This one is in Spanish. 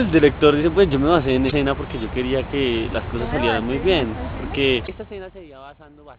del director dicen, pues yo me basé en escena porque yo quería que las cosas ah, salieran muy bien. Porque esta escena seguía basando,